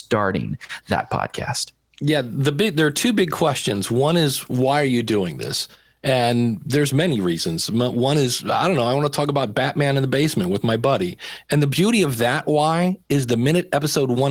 starting that podcast? Yeah, the big there are two big questions. One is why are you doing this? And there's many reasons. One is I don't know, I want to talk about Batman in the basement with my buddy. And the beauty of that why is the minute episode 1